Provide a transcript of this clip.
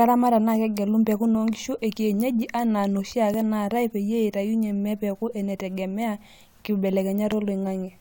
ilaramatak naa kegelu mpekun oonkishu ekienyeji enaa noshiake naatae, peyie eitayunyie mepuku etegemea nkibelekenyat oloing'ang'e.